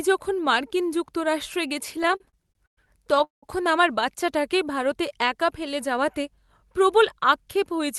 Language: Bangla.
যখন মার্কিন যুক্তরাষ্ট্রে গেছিলাম তখন আমার বাচ্চাটাকে ভারতে একা ফেলে যাওয়াতে প্রবল আক্ষেপ হয়েছিল